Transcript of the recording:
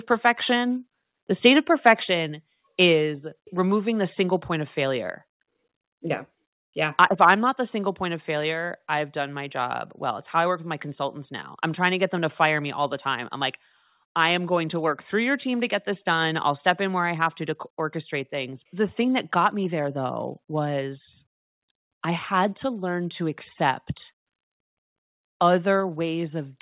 perfection. The state of perfection is removing the single point of failure. Yeah. Yeah. I, if I'm not the single point of failure, I've done my job well. It's how I work with my consultants now. I'm trying to get them to fire me all the time. I'm like, I am going to work through your team to get this done. I'll step in where I have to to orchestrate things. The thing that got me there, though, was I had to learn to accept other ways of